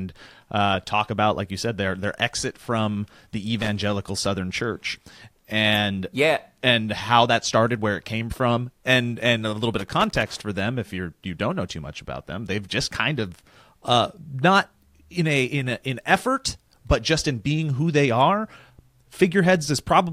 uh, talk about, like you said, their their exit from the evangelical Southern Church, and yeah, and how that started, where it came from, and and a little bit of context for them if you're you don't know too much about them. They've just kind of uh, not in a in a, in effort, but just in being who they are figureheads is probably